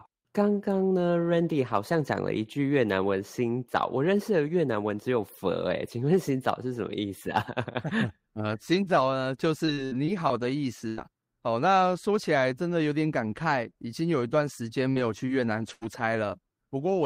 刚刚呢 Randy 好像讲了一句越南文“新早”，我认识的越南文只有“佛”哎，请问“新早”是什么意思啊？呃，新早呢就是“你好”的意思啊。好，那说起来真的有点感慨，已经有一段时间没有去越南出差了。不过我